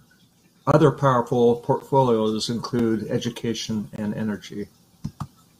Other powerful portfolios include Education and Energy.